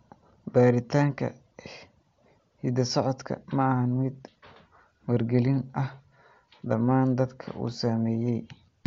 baaritaanka hidda-socodka ma ahan mid wargelin ah dhammaan dadka uu saameeyay